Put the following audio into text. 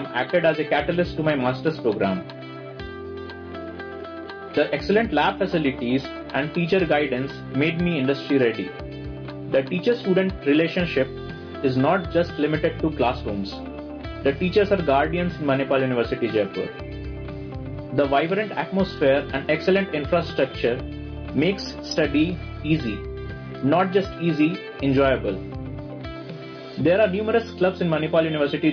acted as a catalyst to my master's program. The excellent lab facilities and teacher guidance made me industry ready. The teacher student relationship is not just limited to classrooms. The teachers are guardians in Manipal University, Jaipur. The vibrant atmosphere and excellent infrastructure makes study easy. Not just easy, enjoyable. There are numerous clubs in Manipal University,